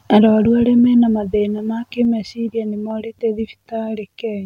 Arwaru arĩa mena mathĩna ma kĩmecirĩa nĩmorĩte thibitarĩ Kenya.